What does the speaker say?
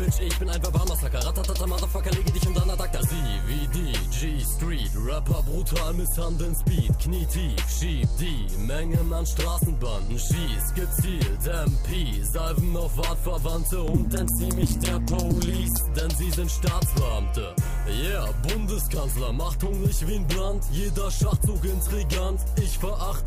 Bitch, ich bin ein Verbalmassaker. Ratatata, Motherfucker, lege dich in deiner Dakta. Sie wie die G Street. Rapper brutal misshandeln Speed, knietief, schieb die Mengen an Straßenbanden, schieß gezielt MP, salven auf Wartverwandte und entzieh mich der Police, denn sie sind Staatsbeamte. Yeah, Bundeskanzler macht hungrig wie ein Brand, jeder Schachzug intrigant, ich verachte